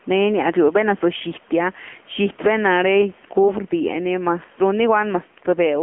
neniaz riux, velna za xity’a xity velna re cubi bdie ni mas th – mas runi guan mas th béw,